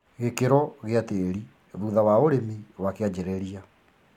Gĩkĩro gĩa tĩri thutha wa ũrĩmi wa kĩanjĩrĩria